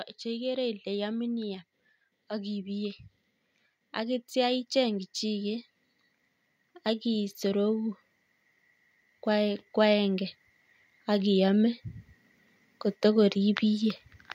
cheigere ile yamin iam ak ibiye, ak yeityo icheny kichiket ak i soroku koagenge ak iame kitorokoi ibiye